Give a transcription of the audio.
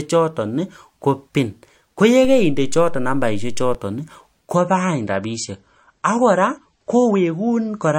(pin) chotok